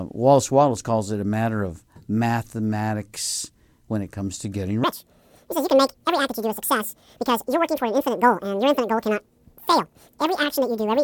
Wallace Wallace calls it a matter of mathematics when it comes to getting rich. He says you can make every act that you do a success because you're working toward an infinite goal, and your infinite goal cannot fail. Every action that you do every